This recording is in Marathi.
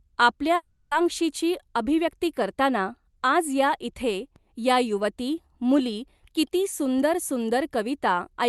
आपल्या आकांक्षीची अभिव्यक्ती करताना, आज या इथे या युवती, मुली किती सुंदर सुंदर कविता